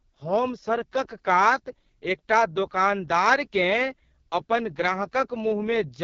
हम सड़कक कात एकटा दोकानदारकेँ अपन ग्राहकक मुँहमे